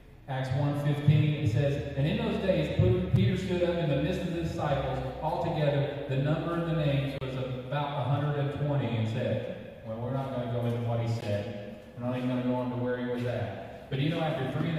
Acts 1, 15, it says, And in those days Peter stood up in the midst of the disciples all together. the number and the names was about 120 and said. Well, we're not going to go into what he said. We're not even going to go into where he was at. But you know, after three and